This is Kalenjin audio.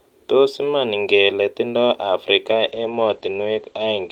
Tos' iman iingelee tindo afrika emotinuek aeng'